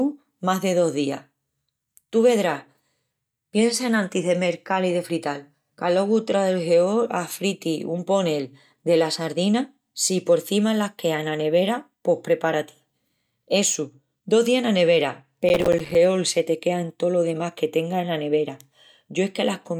más de dos días. Tú vedrás, piensa enantis de mercal i de frital, qu'alogu tras del heol a friti, un ponel, delas sardinas, si porcima las queas ena nevera, pos prepara-ti. Essu, dos días ena nevera peru el heol se te quea en tolo demás que tengas ena nevera. Yo es que las